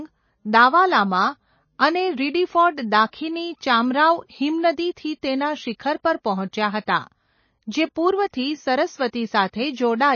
દાવા લામા અને રિડીફોર્ડ દાખીની ચામરાવ હિમનદીથી તેના શિખર પર પહોંચ્યા હતા જે પૂર્વથી સરસ્વતી સાથે જોડાય